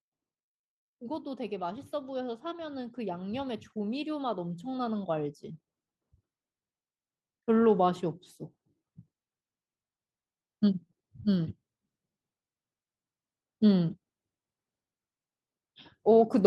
그것도 되게 맛있어 보여서 사면은 그 양념에 조미료 맛 엄청 나는 거 알지? 별로 맛이 없어. 응, 응, 응. 어, 그